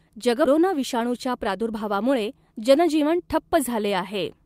जगभरात कोरोना विषाणूच्या प्रादुर्भावामुळै जनजीवन ठप्प झाले आहे.